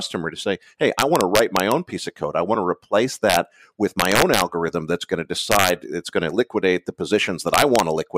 customer to say, hey, I want to write my own piece of code. I want to replace that with my own algorithm that's going to decide it's going to liquidate the positions that I want to